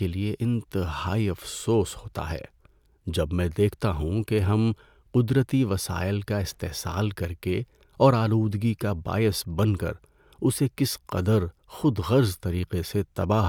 لیے انتہائی افسوس ہوتا ہے جب میں دیکھتا ہوں کہ ہم قدرتی وسائل کا استحصال کر کے اور آلودگی کا باعث بن کر اسے کس قدر خود غرض طریقے سے تباہ